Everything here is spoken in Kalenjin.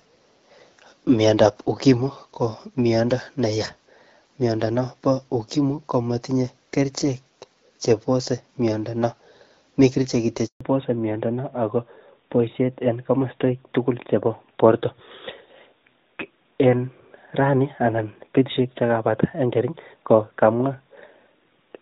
miondab ukimwi ko miondo neya miondab nompo ukimwi ko matinye kerichek cheposo miondo noo mikerichek kitiok chepose miondo noo agoo boishe en kamoswek tugul chepo borto en rani anan betushek chekapata en kering kokamwa